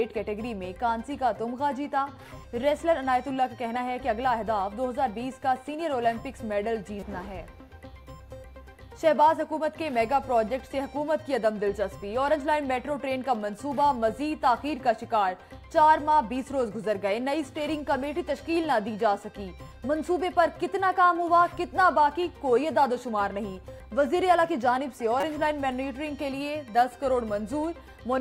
weight category में कांसी का तमगा जीता रेसलर अनायतुल्ला का कहना है कि अगला अहदाफ 2020 का सीनियर ओलंपिक्स मेडल जीतना है शहबाज हुकूमत के मेगा प्रोजेक्ट से हुकूमत की अदम दिलचस्पी ऑरेंज लाइन मेट्रो ट्रेन का मंसूबा मजीद ताखिर का शिकार चार माह बीस रोज गुजर गए नई स्टेयरिंग कमेटी तश्कील ना दी जा सकी मंसूबे पर कितना काम हुआ कितना बाकी कोई अदादोशुमार नहीं वजीर अला की जानब से ऑरेंज लाइन मॉनिटरिंग के लिए दस करोड़ मंजूर